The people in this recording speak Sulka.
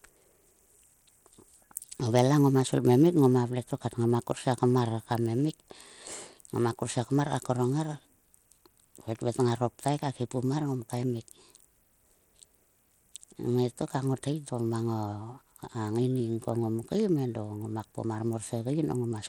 O vela ngoma svil kmemik ngoma vle tok kat. Ngoma kursiekmar ka krong ngar. Kvetvet ngaro p taik ka khipum mar ngom kaimik. Ngaitok a ngothi to mang a ngaining to ngom kaim edo. Ngoma kpom mar